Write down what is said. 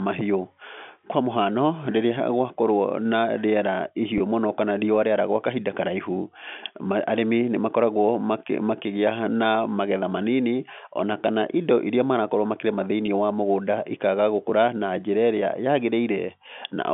mahiũ. Kwa mũhano, rĩrĩa gwakorwo na rĩera ihiũ mũno kana riũa rĩara gwa kahinda karaihu, arĩmi nĩ makoragwo makĩgĩa na magetha manini ona kana indo irĩa marakorwo makĩrĩma thĩiniĩ wa mũgũnda ikaga gũkũra na njĩra ĩrĩa yagĩriire. Na